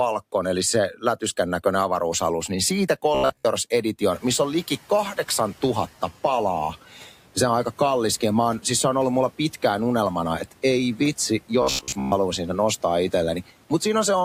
Falcon, eli se lätyskän näköinen avaruusalus, niin siitä Collectors Edition, missä on liki 8000 palaa ja se on aika kalliskin. Ja mä oon, siis se on ollut mulla pitkään unelmana, että ei vitsi, joskus mä haluaisin sen nostaa itselleni. Mutta siinä on se